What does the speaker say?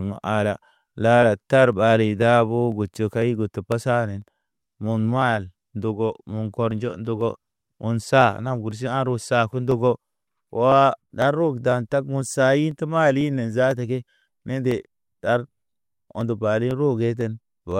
no̰ ala, la- lat. Tar ɓali da bo tʃə kay got pa sa nen. Mun maal ndogɔ mo̰ kɔrjɔ ndogɔ, un sa na gursi an ro sa ke ndogo, waa na rog dan tag musaɲit ma haline zaata ke. Mede ɗar, o̰ de bali ro ge ten.